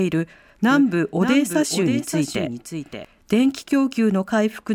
いる南部オデーサ州について、電気供給の回復